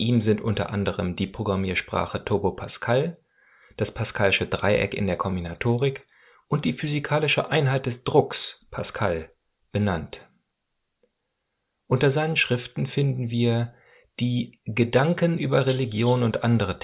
ihm sind unter anderem die Programmiersprache Turbo Pascal, das Pascalsche Dreieck in der Kombinatorik und die physikalische Einheit des Drucks Pascal benannt. Unter seinen Schriften finden wir die Gedanken über Religion und andere